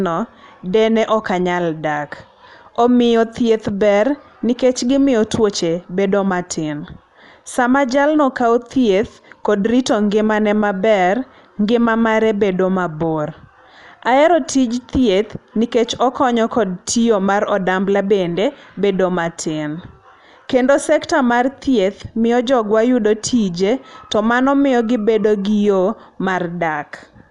dine okanyal dak. Omiyo thieth ber, nikech gimiyo twoche bedo matin. Sama jalno kawo thieth kod rito ngimane maber, ngima mare bedo mabor. Ahero tij thieth, nikech okonyo kod tiyo mar odambla bende bedo matin. Kendo sector mar thieth miyo jogwa yudo tije. To mano miyo gibedo gi yo mar dak.